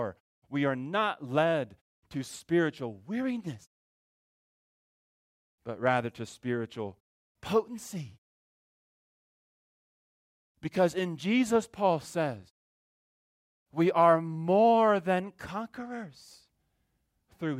we are not led to spiritual weariness, but rather to spiritual potency. Because in Jesus, Paul says, we are more than conquerors through